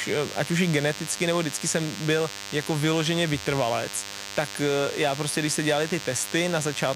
ať už i geneticky nebo vždycky jsem byl jako vyloženě vytrvalec, tak eh, já prostě, když se dělali ty testy na